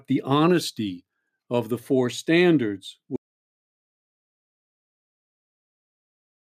the honesty of the four standards was